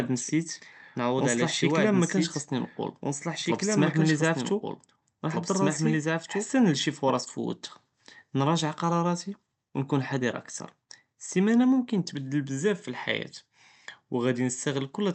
גלעת פיה, נעואד עלא שי ואחד נסית, ו נסלח שי קלם מאקאנש חסני נגולו, נטלב סמאה מלי זעפטו, נהדר ראסי חסן לי פורס פוטהום, נוראג'ע כרארתי ו נكون חאדר אכתר, סמאנה מוכל נתבדל בזאף פאלחייאה ו גאדי נסתגל קול